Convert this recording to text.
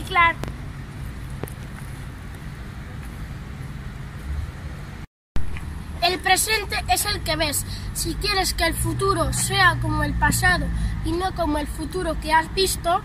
presente es el que ves. Si quieres que el futuro sea como el pasado y no como el futuro que has visto,